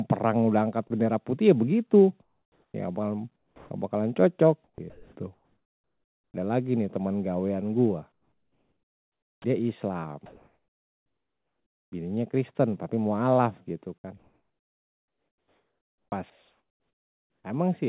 perang, udah angkat bendera putih, ya begitu. Ya, nggak bakalan cocok. Udah lagi nih teman gawean gua. Dia islam. Bininya kristen, tapi mau alaf. Gitu kan. Pas. Emang sih